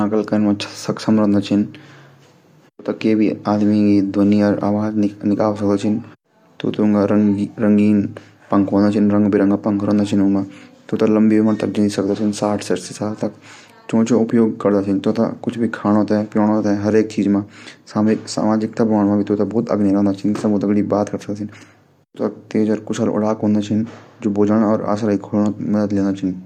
मा सबसे अनोखी विशेषता य हूदी की तोता एक मात्र पक्षी जू मानवों की आवाज निकाल सकदू। और कई वाक्य तू ऊ सिखाण पर भी सीख जांंदन। तोता बहुत ही सामाजिक पक्षी चा। और अपड मानव परिवार साथ भी ऊ बातचीत कन भी पःसद करदू। तोता चंचल भी हूदन और अपडी आस. पास चीज भी खुजण भी पंसद करदन व